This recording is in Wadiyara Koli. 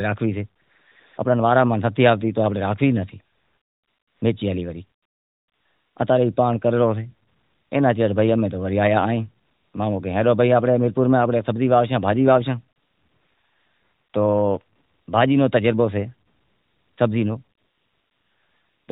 آپاں نیں واراں میں نتھی آوتی تو آپاں نیں راکھنڑی ئی نتھی اتا رے مامو کہے ہلو بھائی میرپور میں امیں سبزی واہوشاں بھاجی واہوشاں، تو بھاجی ننو تجربو سے سبزی نو تو